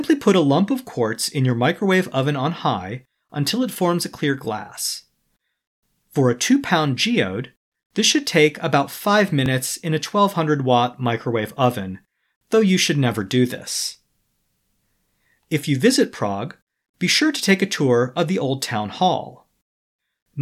put a lump of quartz in your microwave oven on high until it forms a clear glass. For a 2 pound geode, this should take about 5 minutes in a 1200 watt microwave oven, though you should never do this. If you visit Prague, be sure to take a tour of the Old Town Hall.